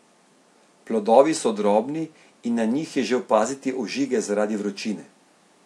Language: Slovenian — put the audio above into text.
Plodovi so drobni in na njih je že opaziti ožige zaradi vročine.